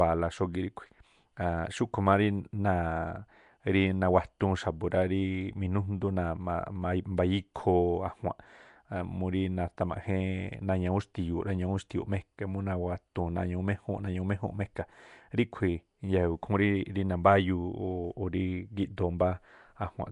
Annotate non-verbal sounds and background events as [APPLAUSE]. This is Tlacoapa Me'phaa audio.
xógíꞌ ríꞌkhui̱. [HESITATION] xúꞌkhu̱ má rí náa̱ꞌ rí nawatuun xa̱bu̱ rá rí minujdú [HESITATION] mbayá ikhoo a̱jua̱n murí natamaꞌjéén náa̱ ̱ñawún xti̱yu̱u̱ꞌ rá, ñawún xti̱yu̱u̱ꞌ má e̱ke̱ mú nawatuu̱n náa̱ ñawún méjúu̱nꞌ ñawún méjúu̱nꞌ má e̱ka̱ ríꞌkhui̱ yau khúúnꞌ riiꞌ rí nambáyuu o̱ rí gíꞌdoo mbá a̱jua̱nꞌ